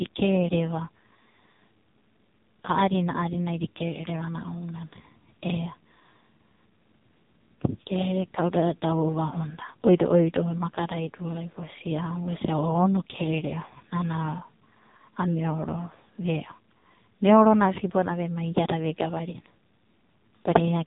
ikere reva a'adina a'adina naida ikerereva ana ounanai ea kerereda kaudada da vovaonda oido oido, makada iduda vosiau vosia o ona okerereva, nana ameoro va. Ve'o meorina sibona vemai iada vegavarida badina iada